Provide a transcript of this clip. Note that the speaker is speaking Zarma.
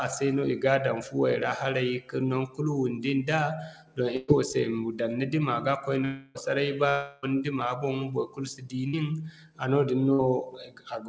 a se no i ga daŋ fuway ra haray, ka naŋkulu wundi nda doŋ ifo se ma daŋ ni dima ga koyne kwasaray ba ni dima boŋ, baikulu si di nin, a noodin no a ga